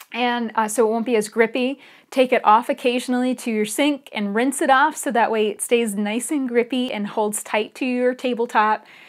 and uh, so it won't be as grippy. Take it off occasionally to your sink and rinse it off so that way it stays nice and grippy and holds tight to your tabletop.